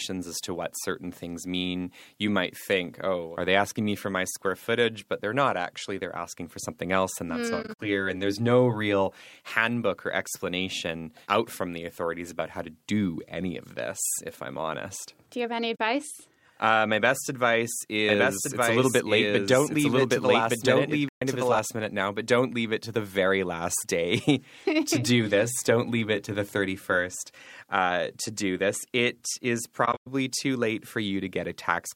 as to what certain things mean. You might think, oh, are they asking me for my square footage? But they're not actually. They're asking for something else, and that's mm. not hmm. clear. And there's no real handbook or explanation out from the authorities about how to do any of this, if I'm honest. Do you have any advice? Uh, my best advice is it's a little bit late, but don't leave it to the last minute. It kind of is last minute now, but don't leave it to the very last day to do this. Don't leave it to the 31st uh, to do this. It is probably too late for you to get a tax